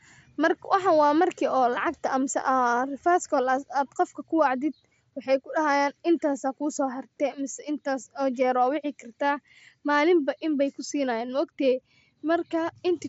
wxa marki lacgtaamaad reverse call ad qofka kuwacdid, wxay kudahayan inta kuso harte mise intas o jer a waci karta, malimba In bay kusinayun maogte marka